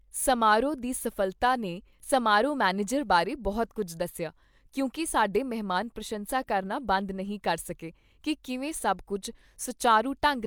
ਸਮਾਰੋਹ ਦੀ ਸਫ਼ਲਤਾ ਨੇ ਸਮਾਰੋਹ ਮੈਨੇਜਰ ਬਾਰੇ ਬਹੁਤ ਕੁੱਝ ਦੱਸਿਆ ਕਿਉਂਕਿ ਸਾਡੇ ਮਹਿਮਾਨ ਪ੍ਰਸ਼ੰਸਾ ਕਰਨਾ ਬੰਦ ਨਹੀਂ ਕਰ ਸਕੇ ਕੀ ਕਿਵੇਂ ਸਭ ਕੁੱਝ ਸੁਚਾਰੂ ਢੰਗ